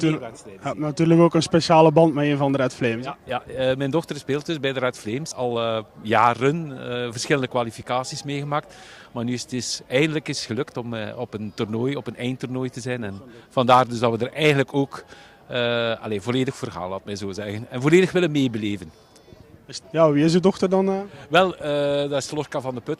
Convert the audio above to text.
natuurlijk, hebt natuurlijk ook een speciale band met een van de Red Flames. Ja, ja eh, mijn dochter speelt dus bij de Red Flames. al jaren verschillende kwalificaties meegemaakt. Maar nu is het eindelijk is gelukt om op een toernooi, op een eindtoernooi te zijn. En vandaar dus dat we er eigenlijk ook allez, volledig verhaal, laat mij zo zeggen. En volledig willen meebeleven. Ja, wie is uw dochter dan? Eh? Wel, eh, dat is Lorca van de Putten